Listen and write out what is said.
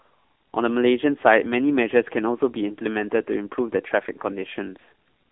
on the Malaysian side many measures can also be implemented to improve the traffic conditions